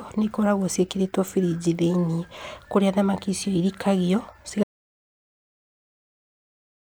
nĩ ikoragwo ciĩkĩrĩtwo fridge thĩinĩ, kũrĩa thamaki icio irikagio, cigakorwo rugarĩ